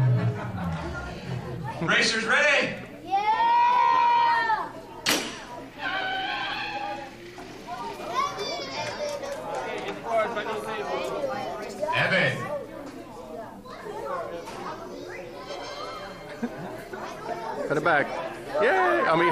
Racers ready? Yeah! Evan. cut it back. Yay! I mean,